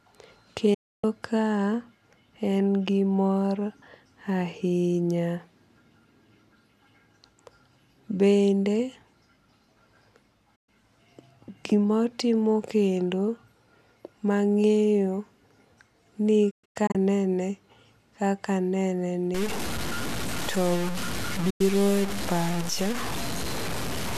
kendo ka en gi mor ahinya, bende gima otimo kendo mang'eyo ni ka anene kaka aneni to biro e pacha